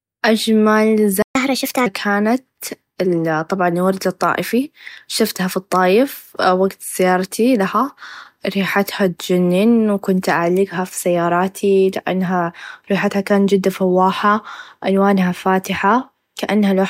أجمل زهره شفته كانت طبعا الورد الطائفي شفتها في الطايف وقت زيارتي لها ريحتها تچنن و كنت أعلقها في سياراتي لأنها ريحتها كان چدا فواحه ألوانها فاتحه كأنها لوحه